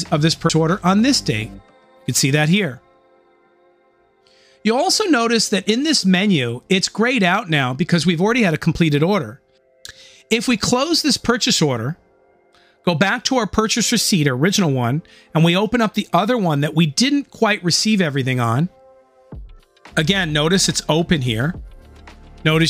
of this purchase order on this date. You can see that here. You'll also notice that in this menu, it's grayed out now because we've already had a completed order. If we close this purchase order, go back to our purchase receipt, our original one, and we open up the other one that we didn't quite receive everything on. Again, notice it's open here. Notice